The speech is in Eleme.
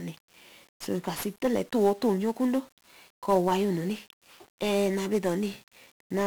ni. oka see talli tee owekundo ko owa yo na bodo nai. na